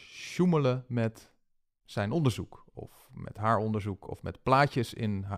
sjoemelen met zijn onderzoek, of met haar onderzoek, of met plaatjes in